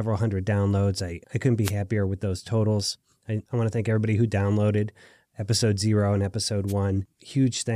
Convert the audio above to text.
several hundred downloads. I, I couldn't be happier with those totals. I, I want to thank everybody who downloaded episode zero and episode one. Huge